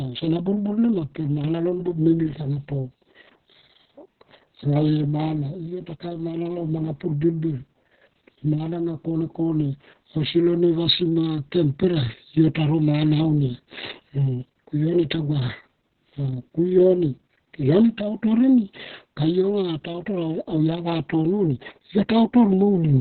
sana burbur nema per mana lon buop mi mil tanga ton. Anga le mana yo ta ka e manalo manga pur birbir emana nga kone ausi lo vasima kem per a yo taro mana aunia yo ni ta gua ku yo ni ta utor eni ka yo anga vatono ni yo ta utor aun eni.